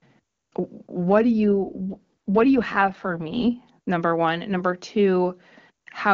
what do you what do you have for me number 1 number 2 how